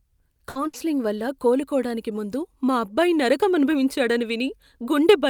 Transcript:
counselling వల్ల కోలుకోడానికి ముందు మా అబ్బాయి నరకం అనుభవించాడని విని గుండె